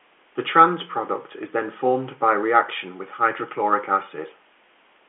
The trans product is then formed by reaction with hydrochloric acid.